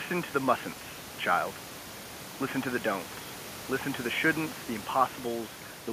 Listen to the mustn'ts, child. Listen to the don'ts. Listen to the shouldn'ts, the impossibles, the